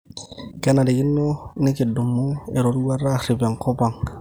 kenarikino nikidumu eroruata aarip enkop ang